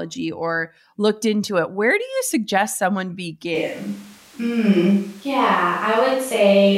or looked into it, where do you suggest someone begin? Mm, yeah, I would say